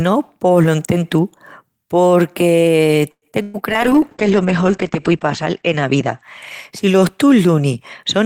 no pos lo ententu. Porque tengu craru qu'es lo mejol que te puei passal ena vida! Si los tus lunis sonin